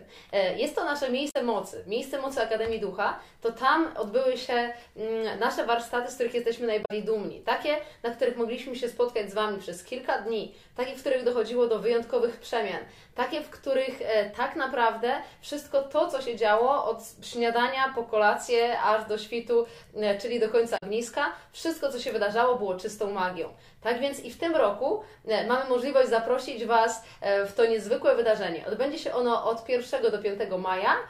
E, jest to nasze miejsce mocy, miejsce mocy Akademii Ducha. To tam odbyły się mm, nasze warsztaty, z których jesteśmy najbardziej dumni. Takie, na których mogliśmy się spotkać z Wami przez kilka dni, takie, w których dochodziło do wyjątkowych przemian, takie, w których e, tak naprawdę wszystko to, co się działo od śniadania po kolację aż do świtu, e, czyli do końca ogniska, wszystko, co się wydarzało, było czystą magią. Tak więc i w tym roku mamy możliwość zaprosić Was w to niezwykłe wydarzenie. Odbędzie się ono od 1 do 5 maja